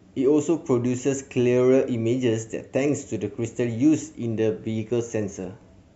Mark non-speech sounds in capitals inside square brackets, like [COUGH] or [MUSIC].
it also produces clearer images [UNINTELLIGIBLE] thanks to the crystal used in the vehicle's sensor